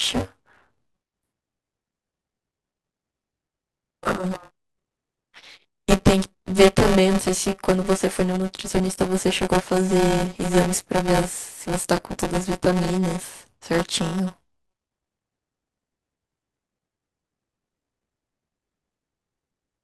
Aham. E tem que ver também, não sei se quando você foi no nutricionista você chegou a fazer exames pra ver as- se você tá com todas as vitaminas certinho.